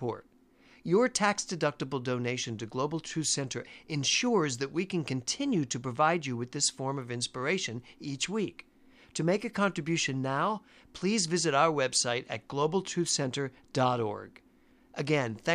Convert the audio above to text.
support. Your tax deductible donation to Global Truth Center ensures that we can continue to provide you with this form of inspiration each week. To make a contribution now, please visit our website at globaltruthcenter.org. Again, thanks